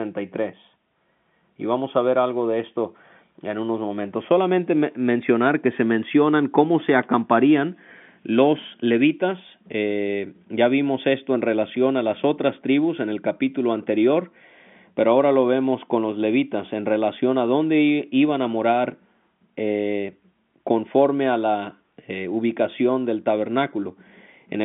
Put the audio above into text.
Y vamos a ver algo de esto en unos momentos. Solamente mencionar que se mencionan cómo se acamparían los levitas. Eh, ya vimos esto en relación a las otras tribus en el capítulo anterior, pero ahora lo vemos con los levitas en relación a dónde iban a morar eh, conforme a la eh, ubicación del tabernáculo. En